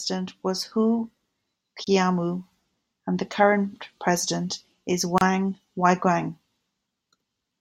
president was Hu Qiaomu, and the current president is Wang Weiguang.